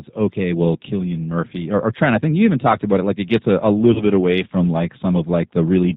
okay. Well, Cillian Murphy or, or Trent. I think you even talked about it. Like it gets a, a little bit away from like some of like the really